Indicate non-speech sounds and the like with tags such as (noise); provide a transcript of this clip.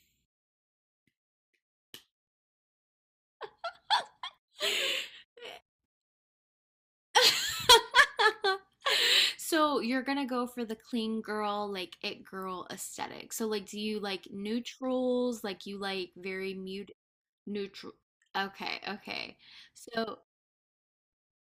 (laughs) So you're gonna go for the clean girl, like it girl aesthetic. So like, do you like neutrals? Like you like very mute neutral? Okay, okay. So